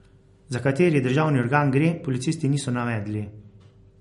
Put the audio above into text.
Za kateri državni organ gre, policisti niso navedli.